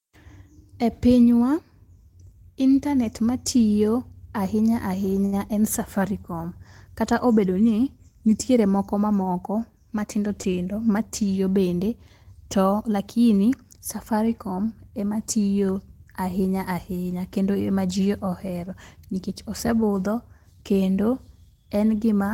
E pinywa intanet matiyo ahinya ahinya en Safaricom, kata obedo ni nitiere moko mamoko matindo tindo, matiyo bende, to lakini Safaricom ematiyo ahinya ahinya kendo ema ji ohero nikech ose budho kendo en gima